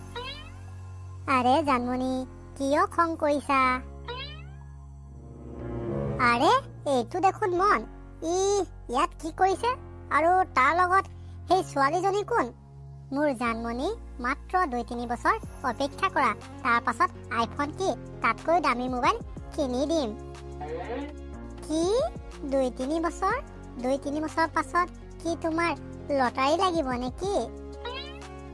আৰে জানমণি কিয় খং কৰিছা আৰে এইটো দেখোন মন ই ইয়াত কি কৰিছে আৰু তাৰ লগত সেই ছোৱালীজনী কোন মোৰ জানমণি মাত্ৰ দুই তিনি বছৰ অপেক্ষা কৰা তাৰ পাছত আইফোন কি তাতকৈ দামী মোবাইল কিনি দিম কি দুই তিনি বছৰ দুই তিনি বছৰ পাছত কি তোমাৰ লটাৰী লাগিব নেকি